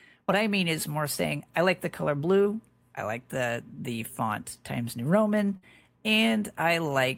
What I mean is more saying, I like the color blue, I like the the font Times New Roman, and I like,